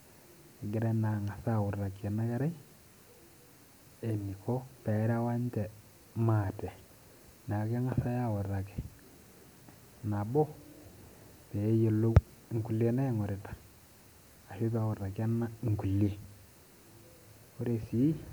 egira autaki ena kerai eniko tenerewa ninche maate neeku kegasi autaki ,neeku kegasi autaki nabo pee eyiolou nkulie nareuta ashu pee eutaki ena nkulie .ore sii